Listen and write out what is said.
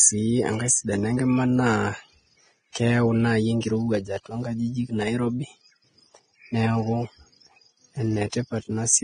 sii enkae sidano enkima naa keyau naai enkirowuaj atua nkajijik nairobi neeku enetipat ina